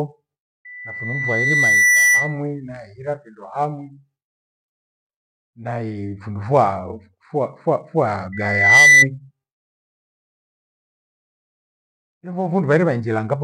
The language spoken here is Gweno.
na fundu fwairima iikaa amwi naiira hamwi. Nahii fündufua fua- fua- fua gaya hamwi. Ndifofufu wairima injilanga